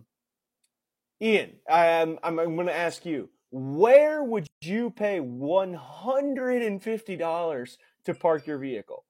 Ian, I am, I'm, I'm going to ask you where would you pay $150 to park your vehicle?